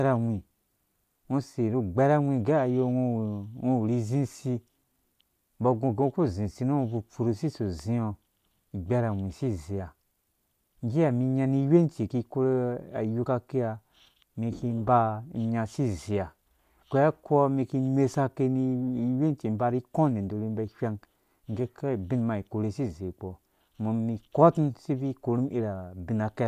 ugno usei ru ugbɛr angwi ugɛ ai o ungo uwuri izi usi umbɔ agu ugɛ ungo uku uzi usi nu ungo ufuri usi uso uziɔ igbɛrangwi si izea ngge ha umum inya ni ingwenci umum iki ikore anyuka aki ha umum iki iba inya si izea koi akɔɔ umum iki imesa kɛ ni ingwenci ibari ikɔ ner idɔrhi iba ihuweng ngge kei ubin ma iki ikore usi izekpɔ umum mi ikɔ tum isi ibvui ikovu ira abin akɛrɛ